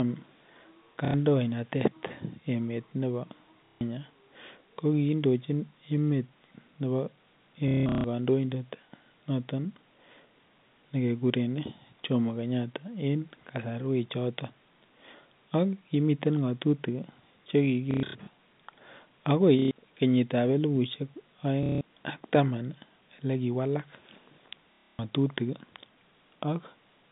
kandoinatet emet nebon Kenya ko kidochin emet nebo emoni kondoindet noton nekekuren Jomo Kenyatta en kosorwek choton ak kimiten ngotu6 chekikisibi akoi kenyitab elibushek oeng ak taman ole kewala ngotutik sk